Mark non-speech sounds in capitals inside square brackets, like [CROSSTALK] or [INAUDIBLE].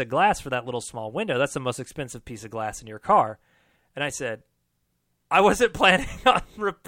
of glass for that little small window. That's the most expensive piece of glass in your car. And I said, I wasn't [LAUGHS] planning on [LAUGHS]